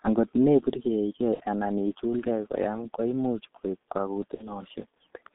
angot meburgeige anan ichulgei koyam koimuch koib kakotunosiek